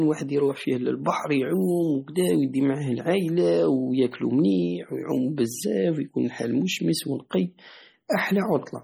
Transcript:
واحد يروح فيه لابحر ويعوم وكدا ويدي معاه العايلة وياكلو مليح ويعومو بزاف ويكون الحال مشمس ونقي احلى عطلة